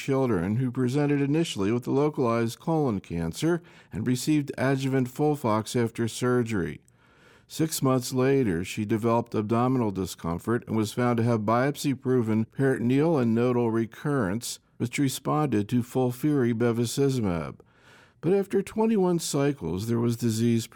children who presented initially with localized colon cancer and received adjuvant FOLFOX after surgery. Six months later, she developed abdominal discomfort and was found to have biopsy proven peritoneal and nodal recurrence which responded to FOLFIRI bevacizumab. But after 21 cycles, there was disease